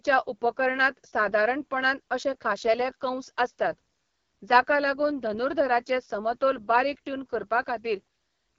उपकरणांत सादारणपणान अशे खाशेले कंस आसतात, जाका लागून धनुर्धराचें समतोल बारीक ट्यून करपाखातीर